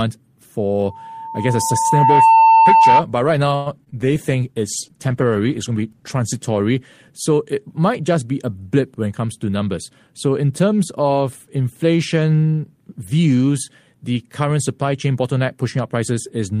for, I guess, a sustainable picture. But right now, they think it's temporary, it's going to be transitory. So it might just be a blip when it comes to numbers. So, in terms of inflation views, the current supply chain bottleneck pushing up prices is